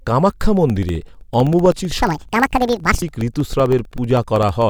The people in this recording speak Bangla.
কামাক্ষ্যা মন্দিরে, অম্বুবাচীর সময় কামাক্ষ্যা দেবীর বার্ষিক ঋতুস্রাবের পূজা করা